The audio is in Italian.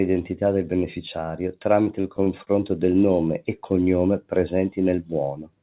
l'identità del beneficiario tramite il confronto del nome e cognome presenti nel buono.